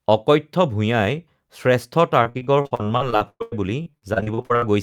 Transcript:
অকথ্য ভূঞাই শ্ৰেষ্ঠ তাৰ্কিকৰ সন্মান লাভ কৰে বুলি জানিব পৰা